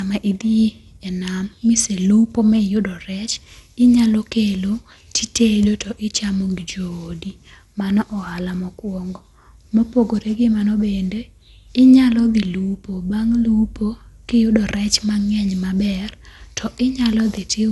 sama idhi e nam miselupo miyudo rech inyalo kelo titedo to ichamo gi jo odi. Mano ohala mokwongo. Mopogore gi mano bende inyalo dhi lupo bang' lupo kiyudo rech mange'ny maber ti nyalo dhi ti